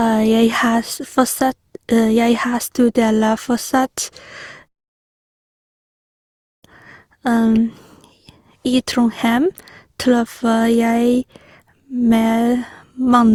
jeg har s fortsatt Jeg her studerer fortsatt I Trondheim treffer jeg med mannen